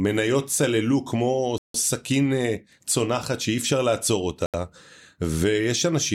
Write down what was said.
מניות צללו כמו סכין אה, צונחת שאי אפשר לעצור אותה, ויש אנשים